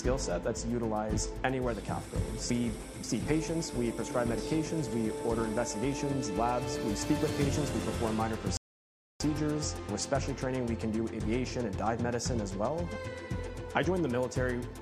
skill set that's utilized anywhere the CAF goes. We see patients, we prescribe medications, we order investigations, labs, we speak with patients, we perform minor procedures. With special training, we can do aviation and dive medicine as well. I joined the military